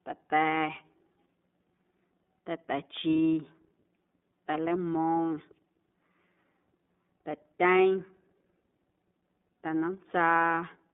ta̱ta̱, ta̱ta̱ chi, ta̱lamo̱ⁿ, ta̱tyeⁿ, ta̱nomtsaa,